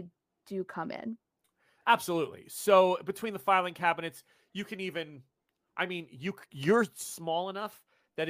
do come in. Absolutely. So between the filing cabinets, you can even I mean, you you're small enough that